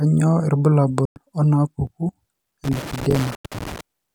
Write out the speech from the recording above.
Kainyio irbulabul onaapuku elipedema?